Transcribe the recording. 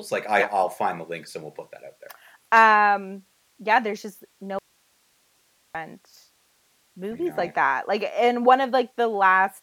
Like I, I'll find the links and we'll put that out there. Um, yeah, there's just nowhere rent movies like that. Like and one of like the last